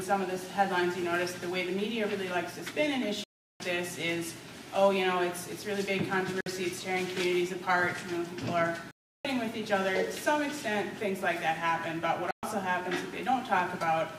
some of the headlines you notice the way the media really likes to spin an issue this is, oh, you know, it's, it's really big controversy, it's tearing communities apart, you know, people are fighting with each other. To some extent, things like that happen, but what also happens that they don't talk about